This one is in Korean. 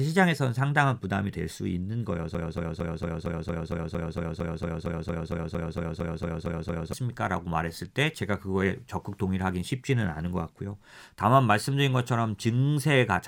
시장에서는 상당한 부담이 될 수 있는 거여서 상승하겠습니까라고 말했을 때 제가 그거에 적극 동의를 하긴 쉽지는 않은 것 같고요. 다만 말씀드린 것처럼 증세가